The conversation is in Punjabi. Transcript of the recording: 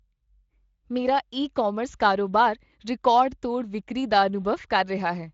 ਮੇਰਾ ਈ ਕਾਮਰਸ ਕਾਰੋਬਾਰ ਰਿਕਾਰਡ ਤੋੜ ਵਿਕਰੀ ਦਾ ਅਨੁਭਵ ਕਰ ਰਿਹਾ ਹੈ